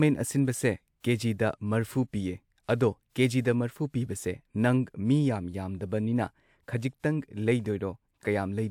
ꯑꯁꯤꯟꯕꯁꯦ ꯀꯦꯖꯤꯗ ꯃꯔꯐꯨ ꯄꯤꯌꯦ ꯑꯗꯣ ꯀꯦꯖꯤꯗ ꯃꯔꯐꯨ ꯄꯤꯕꯁꯦ ꯅꯪ ꯃꯤ ꯌꯥꯝ ꯌꯥꯝꯗꯕꯅꯤꯅ ꯈꯖꯤꯛꯇꯪ ꯂꯩꯗꯣꯏꯔꯣ ꯀꯌꯥꯝ